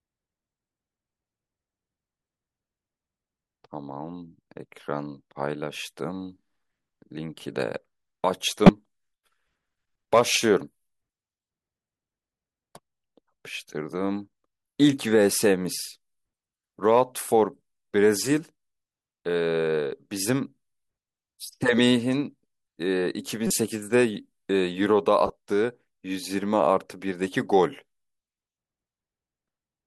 Tamam. Ekran paylaştım. Linki de açtım. Başlıyorum. Yapıştırdım. İlk VS'miz. Road for Brazil. Ee, bizim Semih'in e, 2008'de e, Euro'da attığı 120 artı birdeki gol.